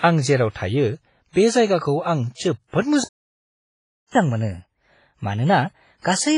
आं जेराव थायो बे जायगाखौ आं जोबोद मोजां मोनो, मानोना गासैबो